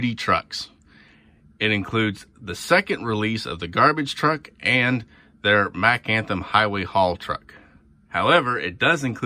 trucks. It includes the second release of the garbage truck and their Mack Anthem Highway Haul truck. However, it does include